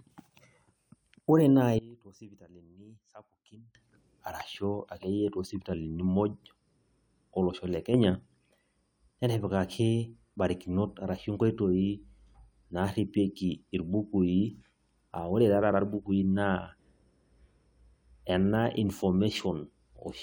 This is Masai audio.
Ore nai toosipitalini sapukin arashu akeyie toosipitalini muj olosho le kenya , netipikaki nkoitoi naripieki arashu irbukui . Aa ore taa taata irbukui naa ena information